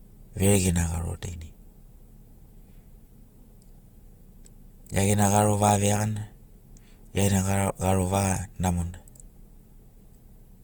vere ḡena ḡaro dainai ḡia ḡena ḡaro vaḡa veaḡana ḡena garo vaḡa namona